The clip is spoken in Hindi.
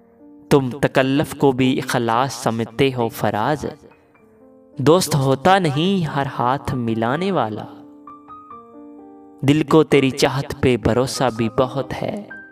तुम तकल्लफ को भी खलास समझते हो फराज दोस्त होता नहीं हर हाथ मिलाने वाला दिल को तेरी चाहत पे भरोसा भी बहुत है